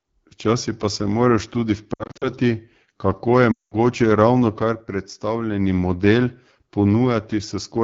Včasih pa se moraš tudi vprašati, kako je mogoče ravnokar predstavljeni model ponujati s